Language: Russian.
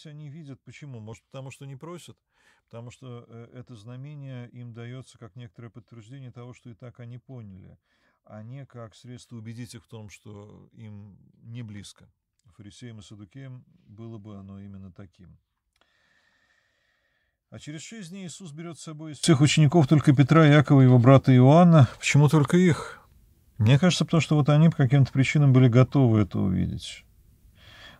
они видят. Почему? Может, потому что не просят, потому что э, это знамение им дается как некоторое подтверждение того, что и так они поняли, а не как средство убедить их в том, что им не близко. Фарисеям и Садукеям было бы оно именно таким. А через шесть дней Иисус берет с собой из всех учеников только Петра, Якова, его брата Иоанна. Почему только их? Мне кажется, потому что вот они по каким-то причинам были готовы это увидеть.